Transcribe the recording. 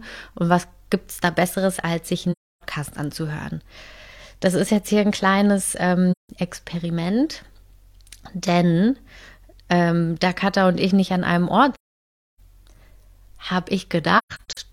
Und was gibt es da Besseres, als sich einen Podcast anzuhören? Das ist jetzt hier ein kleines ähm, Experiment, denn ähm, da Katha und ich nicht an einem Ort habe ich gedacht,